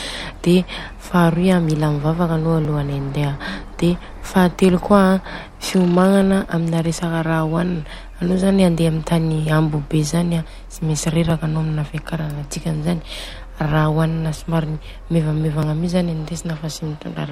de faharoy an mila mivavaka anô alohany andeha, de fahatelo kôa an fiomagnana amina resaka ra hoanina, anô zani handeha amin'ny tany ambo be zany an Tsy mentsy reraka anô amina fekarana dikanzany ra hoanina somary mevamevagna mi zany an andesina fa tsy mitondra